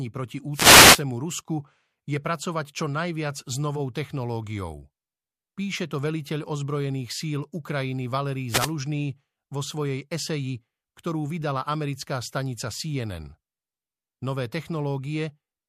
proti útočiacemu Rusku, je pracovať čo najviac s novou technológiou. Píše to veliteľ ozbrojených síl Ukrajiny Valerý Zalužný vo svojej eseji, ktorú vydala americká stanica CNN. Nové technológie,